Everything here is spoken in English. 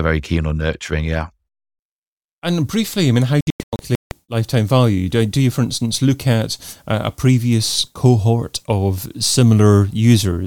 very keen on nurturing. Yeah. And briefly, I mean, how do you calculate lifetime value? Do, do you, for instance, look at uh, a previous cohort of similar users